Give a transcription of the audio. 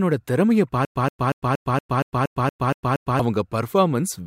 திறமைய அவங்க பெர்ஃபார்மன்ஸ்